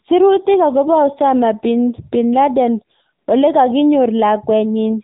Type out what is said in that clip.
Sirutik akobo Osama Binladen olekakinyor lakwet nyi